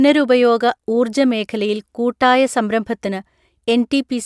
പുനരുപയോഗ ഊർജ മേഖലയിൽ കൂട്ടായ സംരംഭത്തിനു എൻടിപിസി